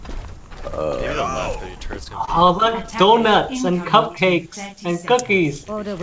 Uh, the donuts and cupcakes and cookies? Order